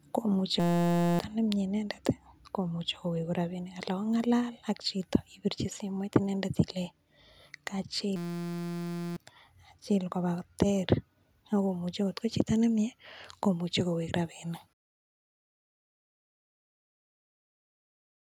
Kot nemye inendet komuche kowek rabinik anan ong'alal ak chito ibirchi simoit inendet ilenchi kachil achil koba ter, ak komuche, kot ko chito nemye komuche kowekrabinik.